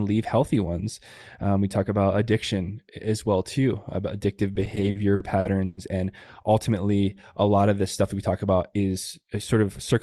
leave healthy ones. Um, we talk about addiction as well too, about addictive behavior patterns, and ultimately a lot of this stuff that we talk about is sort of circling